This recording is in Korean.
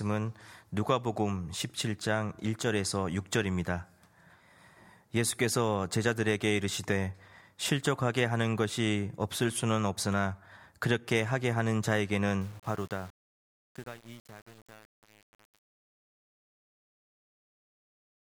말씀은 누가복음 17장 1절에서 6절입니다. 예수께서 제자들에게 이르시되 실족하게 하는 것이 없을 수는 없으나 그렇게 하게 하는 자에게는 화루다 그가 이 작은 자 중에 하나를 실족하게 할진대 차라리